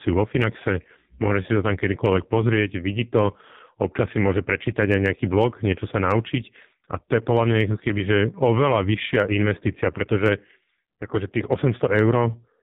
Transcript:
vo Finaxe, môže si to tam kedykoľvek pozrieť, vidí to, občas si môže prečítať aj nejaký blog, niečo sa naučiť a to je podľa mňa ako keby, že oveľa vyššia investícia, pretože akože tých 800 eur